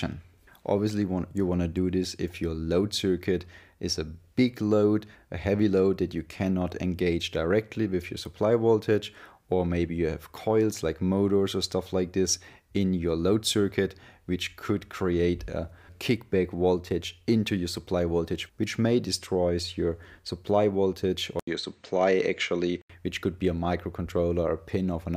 Obviously you want to do this if your load circuit is a big load, a heavy load that you cannot engage directly with your supply voltage or maybe you have coils like motors or stuff like this in your load circuit, which could create a kickback voltage into your supply voltage, which may destroys your supply voltage or your supply actually, which could be a microcontroller, a pin of an